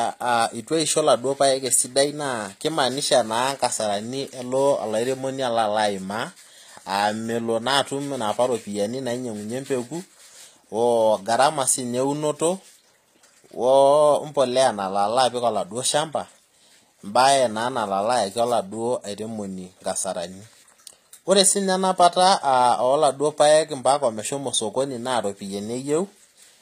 eitu eisho iladuo paek esidai naa kimaanisha naa inkasarani elo olairemoni alo alaimaa aa melo naa atum inoopa ropiani nainyang'unye embeku oogharama siininye eunoto woo mbolea nalo alo apik oladuo shamba embae naa nalo alayaki oladuo airemoni nkasarani Ore siininye enapata oladuo paek omeshomo sokoni naa iropiani eyieu